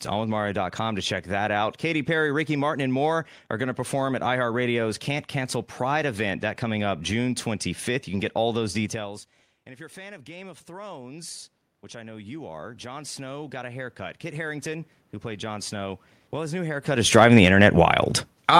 on Mario.com to check that out. Katy Perry, Ricky Martin, and more are going to perform at iHeartRadio's Can't Cancel Pride event. That coming up June 25th. You can get all those details. And if you're a fan of Game of Thrones, which I know you are, Jon Snow got a haircut. Kit Harington, who played Jon Snow, well, his new haircut is driving the internet wild. All